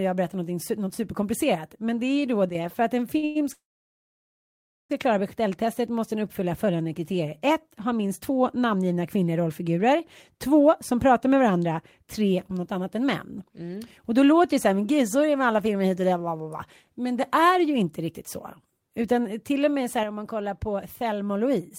jag berätta något superkomplicerat men det är ju då det för att en film ska klara Bechdel-testet måste den uppfylla följande kriterier. 1. Ha minst två namngivna kvinnliga rollfigurer. 2. Som pratar med varandra. 3. Om något annat än män. Mm. Och då låter det så här men gud så är det med alla filmer hit och där. Men det är ju inte riktigt så. Utan till och med så här om man kollar på Thelma och Louise. Ja. Så går hela filmen ut